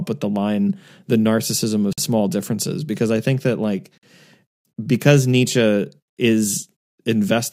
up with the line "the narcissism of small differences," because I think that like because Nietzsche is invested